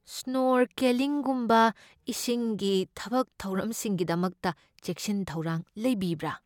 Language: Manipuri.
ꯁ꯭ꯅꯣꯔꯀꯦꯂꯤꯡꯒꯨꯝꯕ ꯏꯁꯤꯡꯒꯤ ꯊꯕꯛ ꯊꯧꯔꯝꯁꯤꯡꯒꯤꯗꯃꯛꯇ ꯆꯦꯛꯁꯤꯟ ꯊꯧꯔꯥꯡ ꯂꯩꯕꯤꯕ꯭ꯔꯥ?